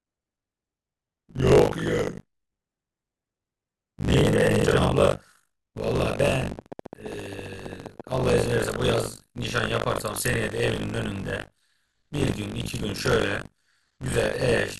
Yok ya. Neyini beğeneceksin abla? Valla ben eee, Allah izin verirse bu yaz nişan yaparsam seneye de evinin önünde bir gün iki gün şöyle Güzel eş,